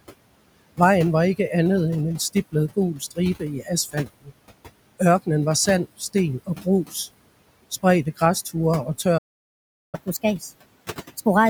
Vejen var ikke andet end en stiplet gul stribe i asfalten. Ørkenen var sand, sten og grus. Spredte græsture og tørt buskads. Sporadiske